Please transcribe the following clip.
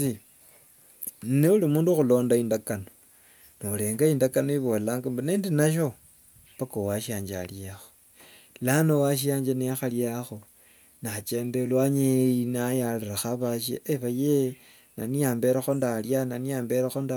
nori mundu wo- khulonda indakano norenga indakano ibolanga mbu nendi nashyio mpaka owashenje ariekho. Lano washenje niwakharia- kho na- achenda erwanyi eyi naya- rirakho abhasie bhayee nani yamberekho ndaria, nani yamberekho